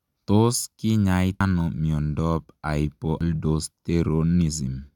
Tos kinyaitaa anoo miondoop haipoaldosteronism?